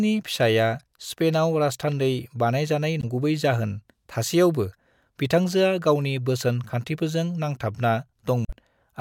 फिसाया स्पेनाव राजथान्दै बानायजानाय नंगुबै जाहोन थासेयावबो बिथांजोआ गावनि बोसोन खान्थिफोरजों नांथाबना दंमोन